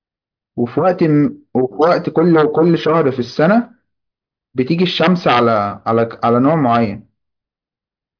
وفي وقت م... وفي وقت كل كل شهر في السنة بتيجي الشمس على على على نوع معين